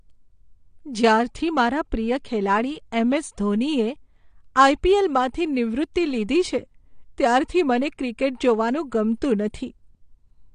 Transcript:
જ્યારથી મારા પ્રિય ખેલાડી એમ.એસ. ધોનીએ આઈ.પી.એલ.માંથી નિવૃત્તિ લીધી છે, ત્યારથી મને ક્રિકેટ જોવાનું ગમતું નથી.